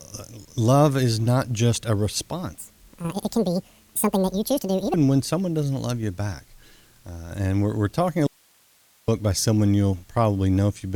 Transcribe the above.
uh, love is not just a response; uh, it, it, can be something that you choose to do, even when someone doesn't love you back. Uh, and we're, we're talking a book by someone you'll probably know if you've